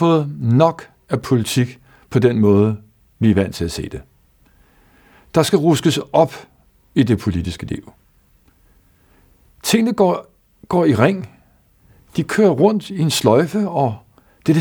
fået nok af politik på den måde, vi er vant til at se det. Der skal ruskes op i det politiske liv. Tingene går, går i ring de kører rundt i en sløjfe, og det er det